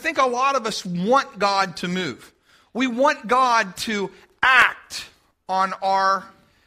think a lot of us want God to move. We want God to act on our